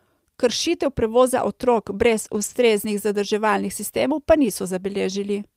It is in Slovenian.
Kršitev prevoza otrok brez ustreznih zadrževalnih sistemov pa niso zabeležili.